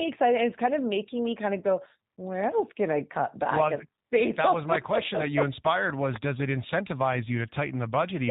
me excited. And it's kind of making me kind of go, where else can I cut back well, see. That was my question that you inspired was does it incentivize you to tighten the budget even